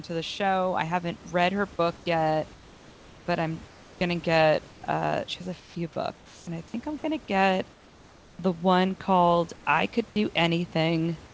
to the show i haven't read her book yet but I'm going to get, uh, she has a few books, and I think I'm going to get the one called I Could Do Anything